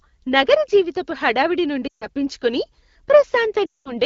నగర జీవితపు హడావిడి నుండి తప్పించుకుని ప్రశాంతంగా ఉండే